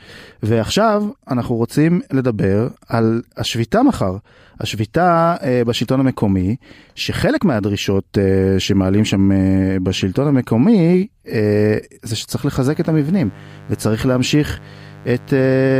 ועכשיו אנחנו רוצים לדבר על השביתה מחר, השביתה אה, בשלטון המקומי, שחלק מהדרישות אה, שמעלים שם אה, בשלטון המקומי, אה, זה שצריך לחזק את המבנים, וצריך להמשיך את, אה,